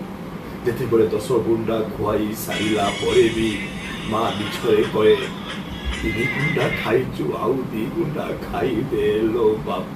যেতেবেলে দশ গুন্ডা খুয়াই সারিলা পরে বি মা বিছয়ে কয়ে तीनी गुंडा खाई चु आउ दी गुंडा खाई दे लो बाबा